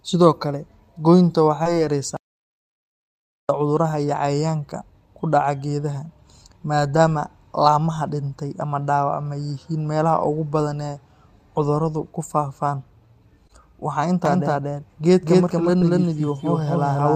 Sidoo kale, goynta waxay yareysaa cudurrada iyo cayayaanka ku dhaca geedaha, maadaama laamaha dhintay ama dhaawacmay yihiin meelaha ugu badan ee cudurradu ku faafaan. Waxaa intaa dheer, geedka marka la nadiifiyo wuxuu helaa hawo socod